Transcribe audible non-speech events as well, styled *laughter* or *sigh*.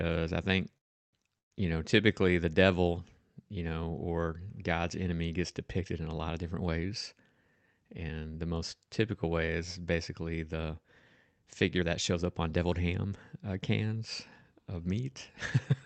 because I think, you know, typically the devil, you know, or God's enemy gets depicted in a lot of different ways. And the most typical way is basically the figure that shows up on deviled ham uh, cans of meat. *laughs*